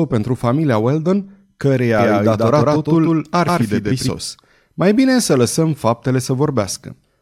pentru familia Weldon, căreia îi datora totul, ar fi deprisos. Mai bine să lăsăm faptele să vorbească.